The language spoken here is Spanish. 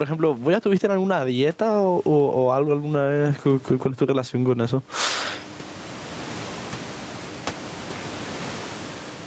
ejemplo, ¿vos ya estuviste en alguna dieta o, o- o algo alguna vez? ¿Cu- cu- ¿Cuál es tu relación con eso?